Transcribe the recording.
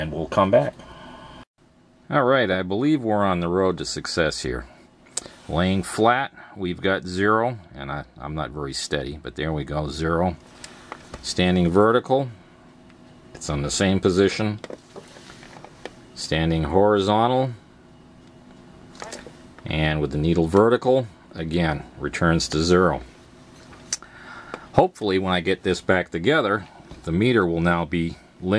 we'll come back. All right, I believe we're on the road to success here. Laying flat, we've got zero, and I, I'm not very steady, but there we go, zero. Standing vertical, it's on the same position. Standing horizontal, and with the needle vertical, again returns to zero. Hopefully when I get this back together the meter will now be